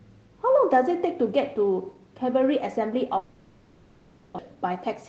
how long does it take to get to Calvary Assembly of by taxi